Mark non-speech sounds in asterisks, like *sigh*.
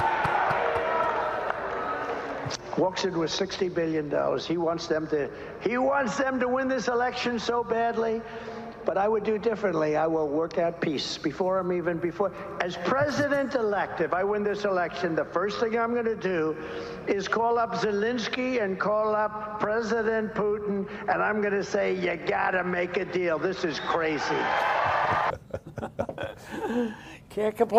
walks in with $60 billion. He wants them to, he wants them to win this election so badly but I would do differently. I will work out peace before I'm even before. As president elect, if I win this election, the first thing I'm going to do is call up Zelensky and call up President Putin, and I'm going to say, you got to make a deal. This is crazy. *laughs* Can't complain